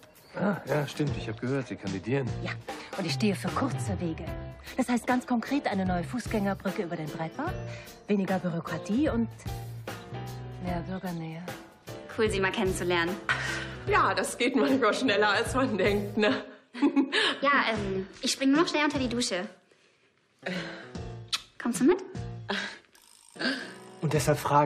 Ah, ja, stimmt. Ich habe gehört, Sie kandidieren. Ja, und ich stehe für kurze Wege. Das heißt ganz konkret eine neue Fußgängerbrücke über den Breitbart, weniger Bürokratie und mehr Bürgernähe. Cool, Sie mal kennenzulernen. Ja, das geht manchmal schneller, als man denkt, ne? ja, ähm, ich springe nur noch schnell unter die Dusche. Kommst du mit? Und deshalb frage